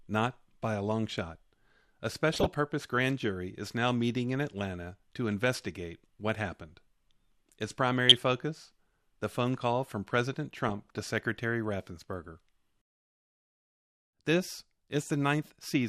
not by a long shot. A special purpose grand jury is now meeting in Atlanta to investigate what happened. Its primary focus? the phone call from President Trump to Secretary Raffensperger. This is the ninth season